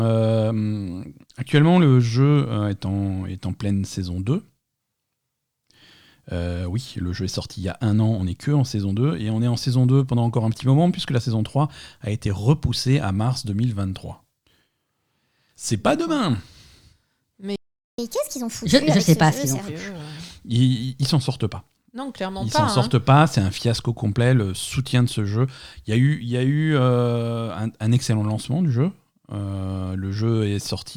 Euh, actuellement, le jeu euh, est en, est en pleine saison 2. Euh, oui, le jeu est sorti il y a un an, on est que en saison 2, et on est en saison 2 pendant encore un petit moment, puisque la saison 3 a été repoussée à mars 2023. C'est pas demain Mais qu'est-ce qu'ils ont foutu Je, je sais pas ce qu'ils ont foutu. Ils s'en sortent pas. Non, clairement pas. Ils s'en hein. sortent pas, c'est un fiasco complet, le soutien de ce jeu. Il y a eu, eu euh, un, excellent lancement du jeu. Euh, le jeu est sorti